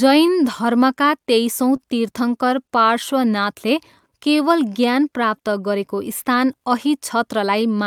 जैन धर्मका तेइसौँ तीर्थङ्कर पार्श्वनाथले केवल ज्ञान प्राप्त गरेको स्थान अहिछत्रलाई